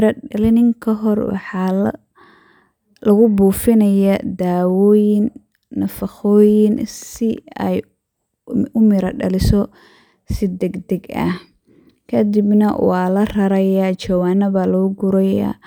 mira dhalinin ka hor waxaa la ,lagu bufinayaa daawoyin, nafaqoyin si ay u mira dhaliso si dagdag ah kadibna waa la rarayaa ,jawanna baa lagu gurayaa,